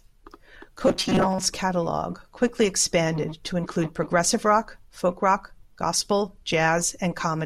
Cotillion's catalog quickly expanded to include progressive rock, folk-rock, gospel, jazz and comedy.